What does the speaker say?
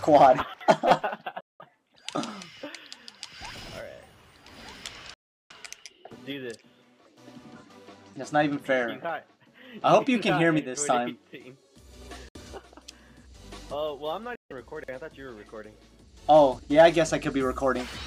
squad? do this. That's not even fair. I hope you can hear me this time. oh, well, I'm not recording. I thought you were recording. Oh, yeah, I guess I could be recording.